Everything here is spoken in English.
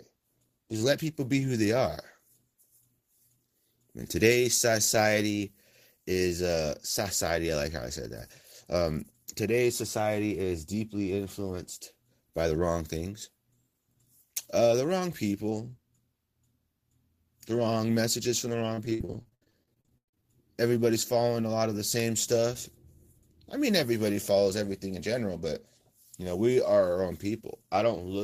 Just let people be who they are. And today's society is uh society, I like how I said that. Um today's society is deeply influenced by the wrong things. Uh the wrong people. The wrong messages from the wrong people everybody's following a lot of the same stuff. I mean, everybody follows everything in general, but you know, we are our own people. I don't look